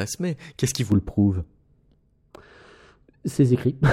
fantasmer. Qu'est-ce qui vous le prouve ses écrits,